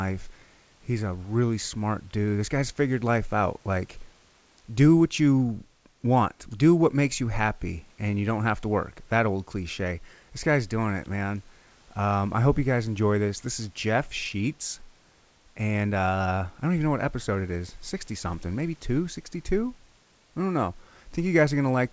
life. He's a really smart dude. This guy's figured life out. Like, do what you want, do what makes you happy, and you don't have to work. That old cliche. This guy's doing it, man. Um, I hope you guys enjoy this. This is Jeff Sheets, and uh, I don't even know what episode it is 60 something, maybe 2, 62? I don't know. I think you guys are going to like